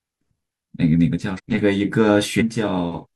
那个那个叫那个一个悬叫